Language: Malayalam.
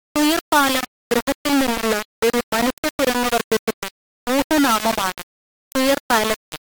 സുയിർപാലം ഗ്രഹത്തിൽ നിന്നുള്ള ഒരു മനുഷ്യക്കുരങ്ങുവര്‍ഗ്ഗത്തിന്‍റെ ഊഹനാമമാണ് സുയർപാലമിയൻസ്.